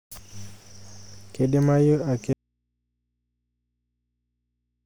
Keidimayu ake